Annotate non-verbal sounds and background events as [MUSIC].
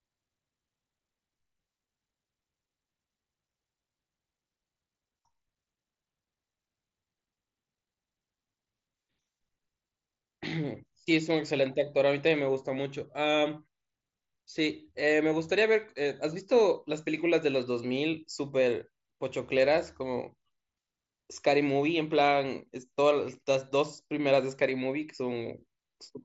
[CLEARS THROAT] Sí, es un excelente actor, a mí también me gusta mucho. Am, sí, eh, me gustaría ver, eh, ¿has visto las películas de los 2000? súper pochocleras, como Scary Movie, en plan, es todas las las dos primeras de Scary Movie que son su-